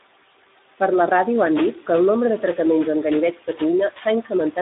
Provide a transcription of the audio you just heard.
Per la ràdio han dit que el nombre d'atracaments amb ganivets de cuina s'ha incrementat